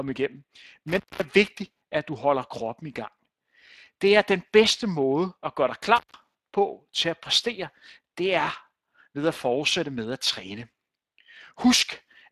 komme igennem. Men vigtigt, at du holder kroppen i gang det er den bedste måde at gøre dig klar på til at præstere, det er ved at fortsætte med at træne. Husk,